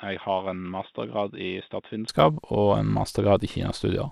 Jeg har en mastergrad i statsvitenskap og en mastergrad i kinastudier.